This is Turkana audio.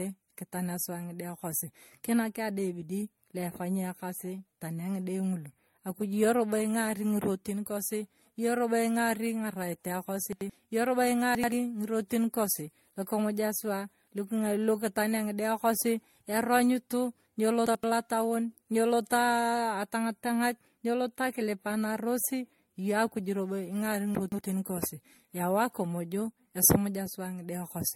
nikitania suwa ng’ide kosi kinaki dai ebiti luefanya ekaasi etania ng’ide ng’utu, akuju ing’orobo ing’ari ng’irotin ng’olo, akuj yong’o robo ing’ari ng’irotin kosi, iyong robo ing’ari ng’araeta kosi, iyong’o ing’ari ngirotin kosi lukimuja suwa, lukitania ng’ide kosi, erongoto, nyieloto lotion, ny’oloto aa atang’atang’at, yoeloto akilipanorosi iyong’o akuj ing’ari ng’rotin kosi, yau akumuju esumuja suwa ng’ide kosi.